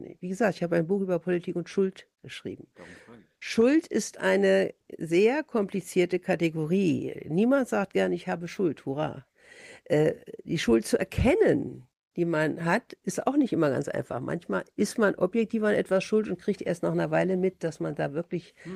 Wie gesagt, ich habe ein Buch über Politik und Schuld geschrieben. Schuld ist eine sehr komplizierte Kategorie. Niemand sagt gern, ich habe Schuld, hurra. Äh, die Schuld zu erkennen, die man hat, ist auch nicht immer ganz einfach. Manchmal ist man objektiv an etwas schuld und kriegt erst nach einer Weile mit, dass man da wirklich hm.